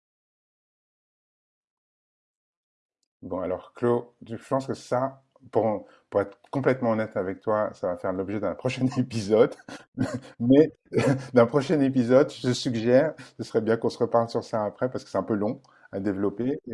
Bon, alors, Claude, je pense que ça, pour, pour être complètement honnête avec toi, ça va faire l'objet d'un prochain épisode. Mais d'un prochain épisode. Je suggère, ce serait bien qu'on se reparle sur ça après parce que c'est un peu long à développer et